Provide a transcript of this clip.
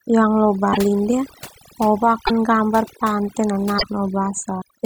Yang lo bali nia oh bakan gambar pantai, nanak no basa